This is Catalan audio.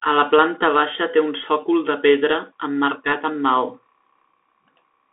A la planta baixa té un sòcol de pedra emmarcat amb maó.